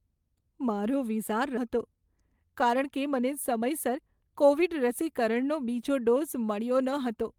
મારો વિઝા રદ હતો કારણ કે મને સમયસર કોવિડ રસીકરણનો બીજો ડોઝ મળ્યો ન હતો.